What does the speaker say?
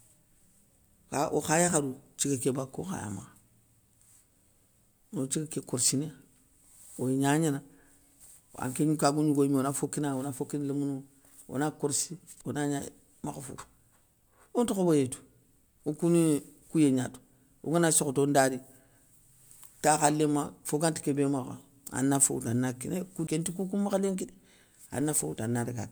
kha okha yakharou tiga ké bako okhaya makha. Ona tiga ké korssiniya, oy gnagnana, anké nka gou gnigo yimé ona fo kinanŋa, ona fo kini lémounou nŋa, ona korssi ona gna makhefo, onte khoboyé tou okou ni kouyégna tou ogana sokho ta onda ri, takhaléma, fo ganti kébé makha, ana fo woutou ana kinéy, koudé kénti kounkou makha lénki dé, ana fo woutou ana daga